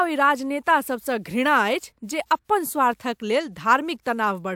ओहि राजनेता सभसँ घृणा अछि जे अपन स्वार्थक लेल धार्मिक तनाव